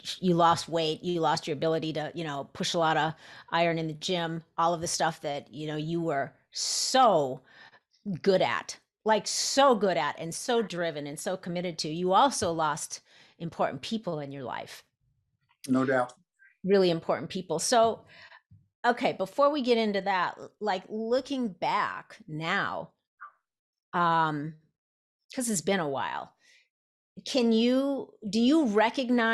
you lost weight, you lost your ability to, you know, push a lot of iron in the gym, all of the stuff that, you know, you were so good at, like so good at and so driven and so committed to. You also lost important people in your life. No doubt. Really important people. So, okay, before we get into that, like looking back now, um, because it's been a while, can you do you recognize